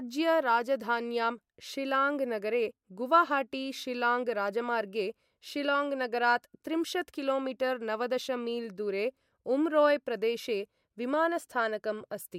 राज्य राजधान्यां शिलाङ्ग् नगरे गुवाहाटी शिलाङ्ग् राजमार्गे शिलाङ्ग् नगरात् त्रिंशत् किलोमीटर् नवदश मील् दूरे उम्रोय् प्रदेशे विमानस्थानकम् अस्ति।